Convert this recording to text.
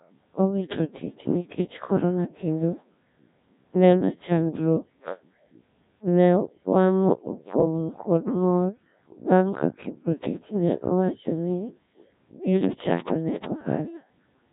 owitotich nikech Korona kendo neno chandruok ne wango opong kod mor bang ka Kiprotich ne owacho ni biro chako ne ohala